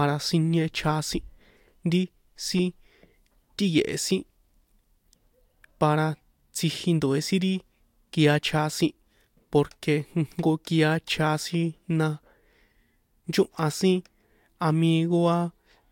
para sinie chjasin ri sin tꞌíye̱he sin para tsjiji ndoe̱ sin ri kia chjasin porque ijnko kia chjasin na nchóhan sin amigo aá